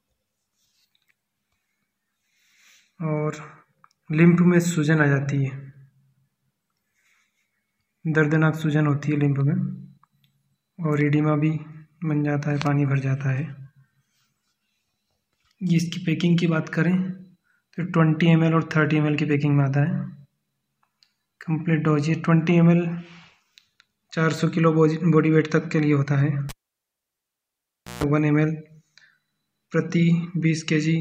और लिम्प में सूजन आ जाती है दर्दनाक सूजन होती है लिम्प में और इडिमा भी बन जाता है पानी भर जाता है ये इसकी पैकिंग की बात करें तो ट्वेंटी एम और थर्टी एम की पैकिंग में आता है कंप्लीट डोज ये ट्वेंटी एम चार सौ किलो बॉडी वेट तक के लिए होता है तो वन एम प्रति बीस के जी